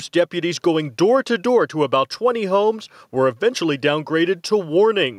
deputies going door to door to about 20 homes were eventually downgraded to warnings.